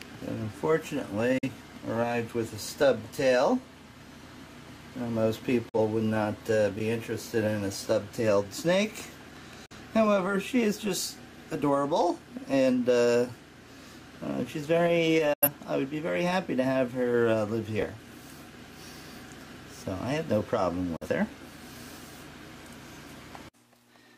But unfortunately, arrived with a stub tail. Now, most people would not uh, be interested in a stub-tailed snake. However, she is just adorable and uh, uh, she's very, uh, I would be very happy to have her uh, live here. So I have no problem with her.